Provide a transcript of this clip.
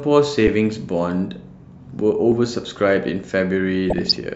savings bonds were over subscribed in February this year